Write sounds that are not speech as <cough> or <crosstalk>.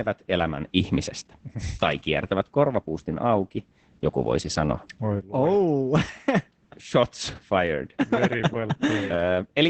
imevät elämän ihmisestä. tai kiertävät korvapuustin auki, joku voisi sanoa. Oi, oh. <laughs> Shots fired. Very well Eli